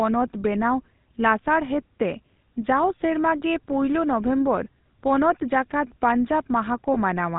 ᱯᱚᱱᱚᱛ ᱵᱮᱱᱟᱣ ᱞᱟᱥᱟᱬᱦᱮᱫᱽᱛᱮ ᱡᱟᱣ ᱥᱮᱨᱢᱟ ᱜᱮ ᱯᱩᱭᱞᱩ ᱱᱚᱵᱷᱮᱢᱵᱚᱨ ᱯᱚᱱᱚᱛ ᱡᱟᱠᱟᱫ ᱯᱟᱧᱡᱟᱵᱽ ᱢᱟᱦᱟ ᱠᱚ ᱢᱟᱱᱟᱣᱼᱟ